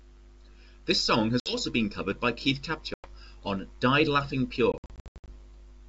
This song has also been covered by Keith Caputo on "Died Laughing Pure".